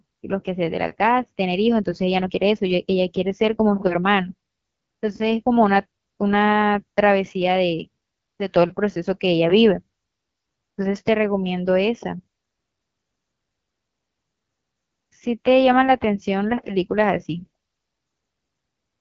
los quehaceres de la casa, tener hijos, entonces ella no quiere eso, ella ella quiere ser como su hermano. Entonces es como una, una travesía de, de todo el proceso que ella vive. Entonces te recomiendo esa. Si te llaman la atención las películas así.